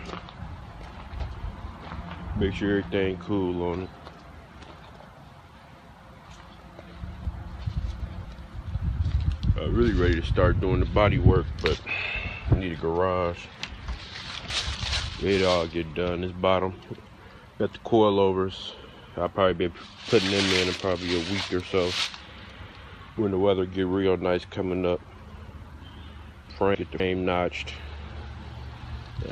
Make sure everything cool on it. I'm uh, really ready to start doing the body work, but I need a garage. It all get done. This bottom got the coilovers. I'll probably be putting them in in probably a week or so when the weather get real nice coming up. Get the frame notched